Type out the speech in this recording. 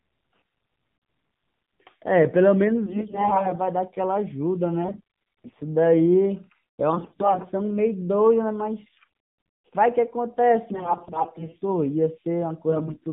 É, pelo menos isso, né? Vai vai dar aquela ajuda, né? Isso daí é uma situação meio doida, né? Mas vai que acontece, né? rap já pensou? Ia ser uma coisa muito